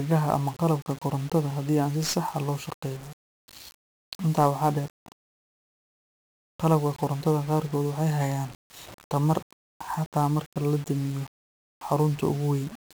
xadhkaha ama qalabka korontada haddii aan si sax ah loo shaqeynin. Intaa waxaa dheer, qalabka korontada qaarkood waxay hayaan tamar xataa marka laga damiyo xarunta ugu weyn,